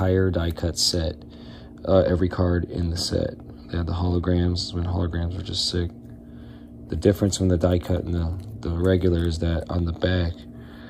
entire die cut set, uh, every card in the set. They had the holograms, when holograms were just sick. The difference from the die cut and the, the regular is that on the back,